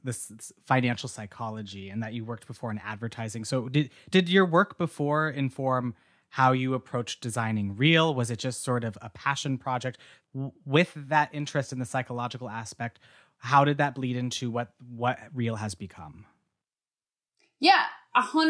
this, financial psychology, and that you worked before in advertising. So did did your work before inform how you approached designing Reel? Was it just sort of a passion project w- with that interest in the psychological aspect? How did that bleed into what what Reel has become? Yeah,